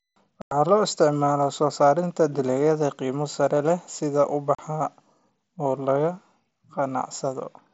Waxa loo isticmaalaa soo saarista dalagyo qiimo sare leh sida ubaxa oo laga ganacsado.